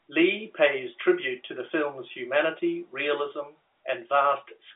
Leigh pays tribute to the film's humanity, realism, and vast